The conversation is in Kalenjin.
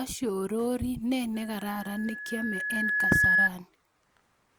Ashorori ne nekararan ne kiame en kasarani